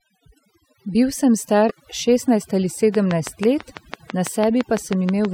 Bil sem star šestnajst ali sedemnajst let, na sebi pa sem imel